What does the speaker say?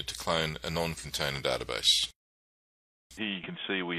it to clone a non-container database. Here you can see we